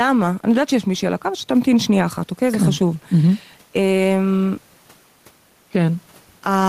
למה, אני יודעת שיש מישהי על הקו, שתמתין שנייה אחת, אוקיי? כן. זה חשוב. Mm-hmm. אמ... כן.